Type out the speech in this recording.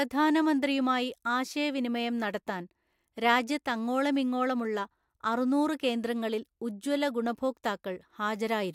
പ്രധാനമന്ത്രിയുമായി ആശയവിനിമയം നടത്താന്‍ രാജ്യത്തങ്ങോളമിങ്ങോളമുള്ള അറുനൂറു കേന്ദ്രങ്ങളില്‍ ഉജ്ജ്വലഗുണഭോക്താക്കള്‍ ഹാജരായിരുന്നു.